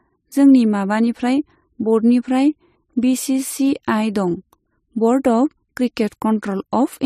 जोंनि माबानिफ्राय ब'र्डनिफ्राय बि सि सि आइ दं, board of cricket control of